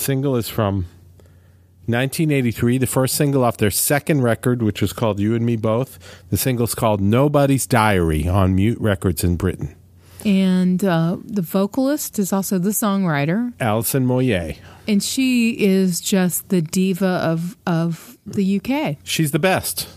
single is from 1983, the first single off their second record, which was called You and Me Both. The single's called Nobody's Diary on Mute Records in Britain. And uh, the vocalist is also the songwriter, Alison Moyet. And she is just the diva of, of the UK. She's the best.